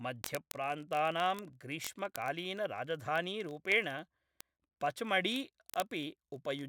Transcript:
मध्यप्रान्तानां ग्रीष्मकालीनराजधानीरूपेण पचमढी अपि